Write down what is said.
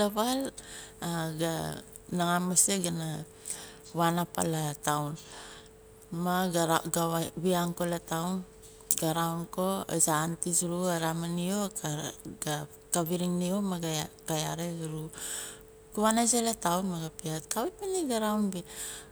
la vaal ga naxam mase gana waan apa la town, maah ga wiyang ko la town ga raun ko aza aunty surugu ka vamin ni xo ka viring ni xo maah ka yare surugu, gu waan aze la town maah ga piaat, kawit bane, ga raun beh,